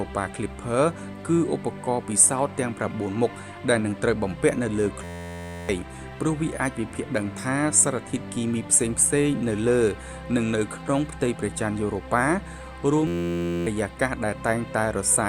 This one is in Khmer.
Europa Clipper គឺឧបករណ៍ពិសោធន៍ទាំង9មុខដែលនឹងត្រូវបំពាក់នៅលើខ្ងព្រោះវាអាចវិភាគដឹងថាសារធាតុគីមីផ្សេងៗនៅលើនិងនៅក្នុងផ្ទៃព្រះចន្ទ Europa រួមិយាកាសដែលតែងតែរសា